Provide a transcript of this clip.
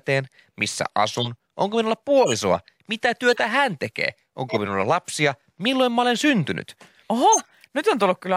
teen? Missä asun? Onko minulla puolisoa? Mitä työtä hän tekee? Onko minulla lapsia? Milloin mä olen syntynyt? Oho, nyt on tullut kyllä